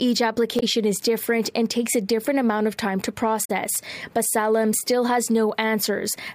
each application is different and takes a different amount of time to process. But Salem still has no answers